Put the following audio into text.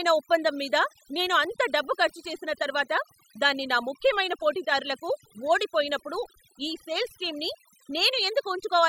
ఒప్పందం మీద నేను అంత డబ్బు ఖర్చు చేసిన తర్వాత దాన్ని నా ముఖ్యమైన పోటీదారులకు ఓడిపోయినప్పుడు ఈ సేల్స్ టీమ్ని నేను ఎందుకు